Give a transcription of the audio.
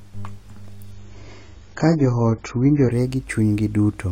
Ka jo ot winjore gi chunygi duto,